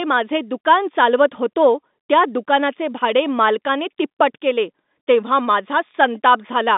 माझे दुकान चालवत होतो त्या दुकानाचे भाडे मालकाने तिप्पट केले तेव्हा माझा संताप झाला.